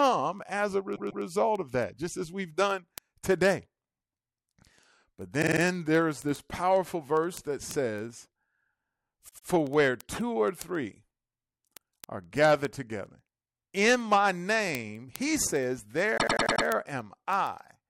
come as a result of that, just as we've done today. But then there is this powerful verse that says, For where two or three are gathered together in my name, he says, There am I